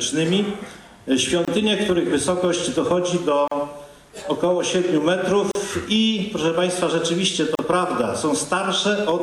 e, świątynie, których wysokość dochodzi do około 7 metrów i, proszę Państwa, rzeczywiście to prawda, są starsze od